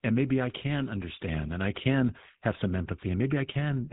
And maybe I can understand and I can have some empathy and maybe I can and